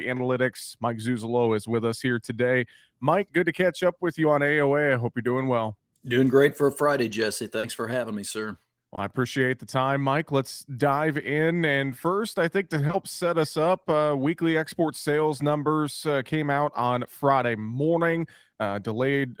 Analytics, Mike Zuzolo, is with us here today. Mike, good to catch up with you on AOA. I hope you're doing well. Doing great for a Friday, Jesse. Thanks for having me, sir. Well, I appreciate the time, Mike. Let's dive in. And first, I think to help set us up, uh, weekly export sales numbers uh, came out on Friday morning, uh, delayed